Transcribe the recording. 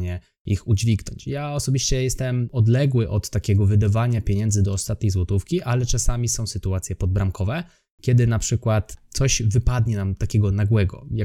ich udźwignąć. Ja osobiście jestem odległy od takiego wydawania pieniędzy do ostatniej złotówki, ale czasami są sytuacje podbramkowe, kiedy na przykład coś wypadnie nam takiego nagłego,